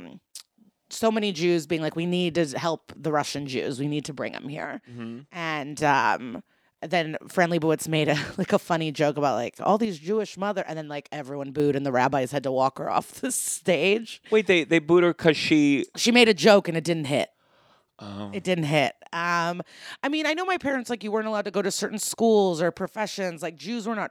so many Jews being like, we need to help the Russian Jews. We need to bring them here. Mm-hmm. And um, then Fran Lebowitz made a like a funny joke about like all these Jewish mother, and then like everyone booed, and the rabbis had to walk her off the stage. Wait, they they booed her because she she made a joke and it didn't hit. Um, it didn't hit. Um, I mean, I know my parents like you weren't allowed to go to certain schools or professions. Like Jews were not